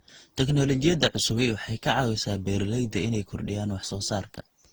Tignoolajiyada cusubi waxay ka caawisaa beeralayda inay kordhiyaan wax soo saarka.